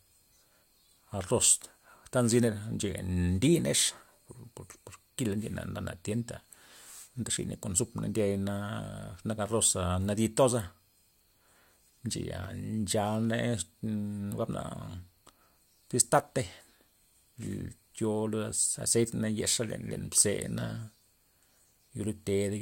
arroz ta nzina re'ya ncheya ndineyx por- por kila ndimena na na tienta ndexiney konosup ndiay ze nak arroza nadi toza, ncheya nchaney mgabna tys tatey yo lus aze- azeita' na yexa len ze'na yolud teda'